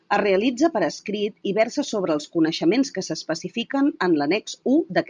Es realitza per escrit i versa sobre els coneixements que s'especifiquen en l'annex u